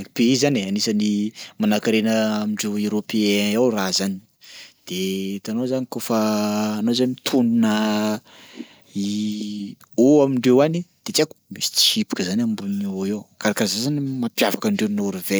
pays zany e, anisany manan-karena amin'reo européen ao raha zany de hitanao zany kaofa anao zany mitonona "o" amindreo any dia tsy haiko misy tsipika zany ambonin'ny "o" io karakaraha zay zany mampiavaka andreo Norvezy